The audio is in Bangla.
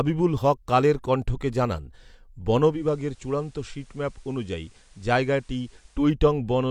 হাবিবুল হক কালের কণ্ঠকে জানান, বন বিভাগের চূড়ান্ত শিটম্যাপ অনুযায়ী জায়গাটি টৈটং বন